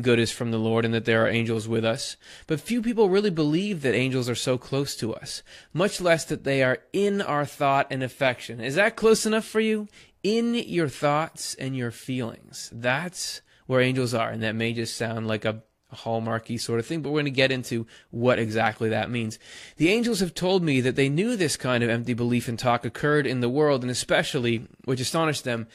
good is from the Lord and that there are angels with us, but few people really believe that angels are so close to us, much less that they are in our thought and affection. Is that close enough for you? In your thoughts and your feelings. That's where angels are, and that may just sound like a hallmarky sort of thing, but we're going to get into what exactly that means. The angels have told me that they knew this kind of empty belief and talk occurred in the world, and especially, which astonished them,